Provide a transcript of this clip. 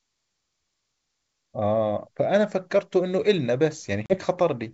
آه فأنا فكرته إنه إلنا بس يعني هيك خطر لي